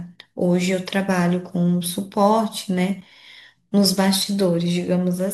Hoje eu trabalho com suporte, né, nos bastidores, digamos